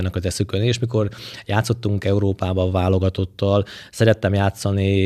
az eszükön. És mikor játszottunk Európában válogatottal, szerettem játszani